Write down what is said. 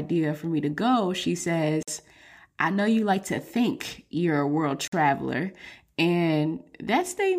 idea for me to go, she says, I know you like to think you're a world traveler and that